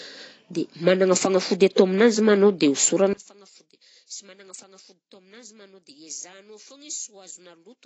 dia managna fagnafody atao aminanzy ma anao dia hosorana fagnafody, sy managna fagnafody atao aminanzy ma ianao dia ezahinao foagna izy sy ho azona loto